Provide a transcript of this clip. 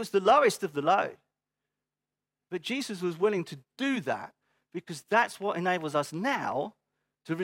was the lowest of the low. But Jesus was willing to do that because that's what enables us now to